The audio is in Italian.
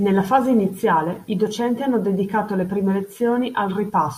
Nella fase iniziale i Docenti hanno dedicato le prime lezioni al ripasso